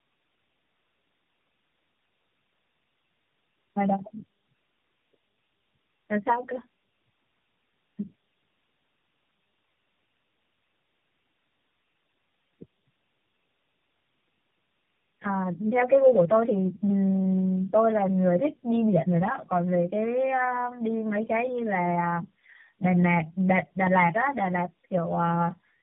ngoài đó làm sao cơ À, theo cái gu của tôi thì ừm, tôi là người thích đi biển rồi đó còn về cái ờ, đi mấy cái như là Đà Lạt Đà, Đà Lạt á Đà Lạt kiểu ờ,